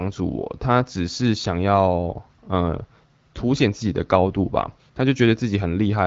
助我，他只是想要呃凸显自己的高度吧。他就觉得自己很厉害，